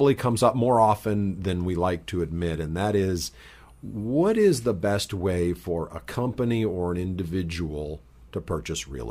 comes up more often than we like to admit, and that is what is the best way for a company or an individual to purchase real